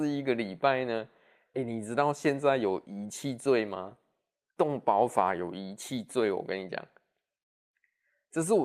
一个礼拜呢？哎，你知道现在有遗弃罪吗？动保法有遗弃罪，我跟你讲，这是我